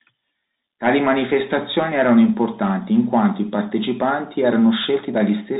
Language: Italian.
Tali manifestazioni erano importanti in quanto i partecipanti erano scelti dagli stessi